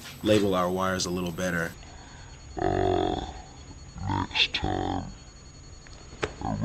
label our wires a little better uh, next time. Everybody